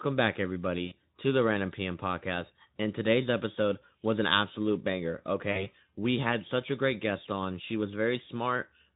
back, everybody, to the Random PM podcast. And today's episode was an absolute banger, okay? We had such a great guest on. She was very smart,